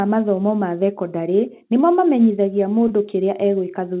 mathomo ma thekondarĩ nĩmo mamenyithagia mũndũ kĩrĩa egũĩka